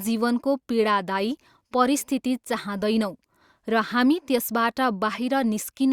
जीवनको पीडादायी परिस्थिति चाहँदैनौँ र हामी त्यसबाट बाहिर